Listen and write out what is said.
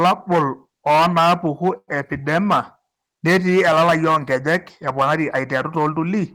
irbulabul onaapuku elipedema netii elalai oonkejek eponari aiteru tooltuli